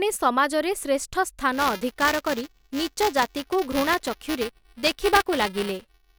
ସମାଜରେ ଶ୍ରେଷ୍ଠସ୍ଥାନ ଅଧିକାର କରି ନୀଚଜାତିକୁ ଘୃଣାଚକ୍ଷୁରେ ଦେଖିବାକୁ ଲାଗିଲେ ।